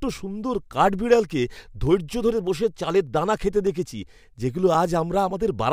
সুন্দর কাঠবিড়ালকে ধৈর্য ধরে বসে চালের দানা খেতে দেখেছি যেগুলো আজ আমরা আমাদের